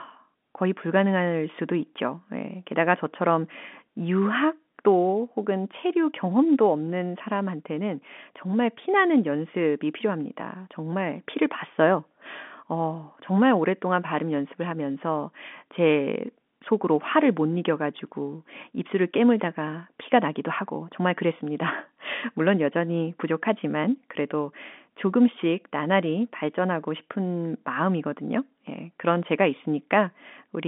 거의 불가능할 수도 있죠. 예. 게다가 저처럼 유학 도 혹은 체류 경험도 없는 사람한테는 정말 피나는 연습이 필요합니다. 정말 피를 봤어요. 어, 정말 오랫동안 발음 연습을 하면서 제 속으로 화를 못 이겨가지고 입술을 깨물다가 피가 나기도 하고 정말 그랬습니다. 물론 여전히 부족하지만 그래도 조금씩 나날이 발전하고 싶은 마음이거든요. 예, 그런 제가 있으니까